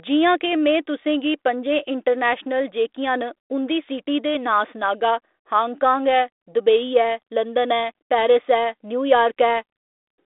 जि'यां के में तुसें गी पं'जें इंटरनैशनल जेह्‌कियां न उं'दी सिटी दे नांऽ सनागा हांगकांग ऐ दुबई ऐ लंदन ऐ पैरिस ऐ न्यूयार्क ऐ